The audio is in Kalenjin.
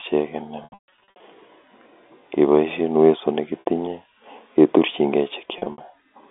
echek keboisien uwezo nekitinye keturchingee chekiome